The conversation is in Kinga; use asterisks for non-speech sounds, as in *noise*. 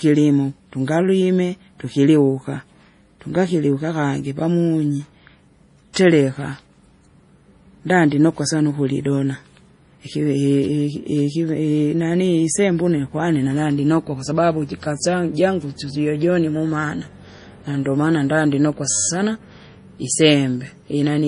kukilimo, tungalwime tukiliuka, tungakiliuka kangi pamunyi, tereka, ndandi ndinokwa sana ukurya idona ikivi- i- i- ikivi inanii isembe une nkwani nalandinoko kwasababu jikasa jangu suzio jone mumana. *noise* Nandomaana ndanikwa sana! *noise* isembe, *noise* inanii